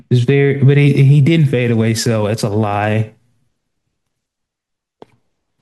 It's very, but he he didn't fade away, so it's a lie.